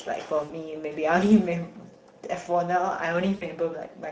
like for me maybe I only remem~ for now I only remember like my